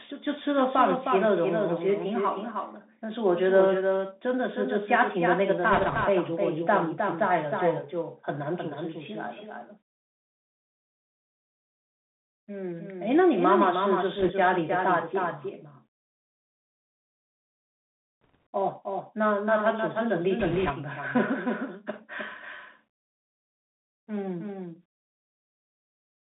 就吃就吃个饭，其乐融融，其实挺好的。但是我觉得真的是，就家庭的那个大长辈，如果一旦不在了，就很难组织起来了。嗯，诶，那你妈妈是就是家里的大姐嘛？哦，那那她组织能力挺强的。嗯